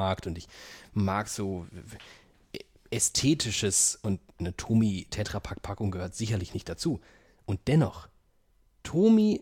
und ich mag so ästhetisches und eine Tomi Tetrapack Packung gehört sicherlich nicht dazu. Und dennoch, Tomi